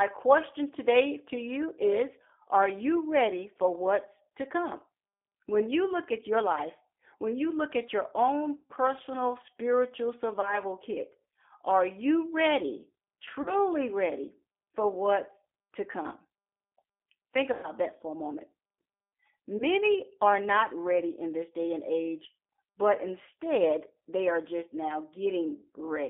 question today to you is are you ready for what's to come? When you look at your life, when you look at your own personal spiritual survival kit, are you ready, truly ready for what's to come? Think about that for a moment. Many are not ready in this day and age, but instead they are just now getting ready.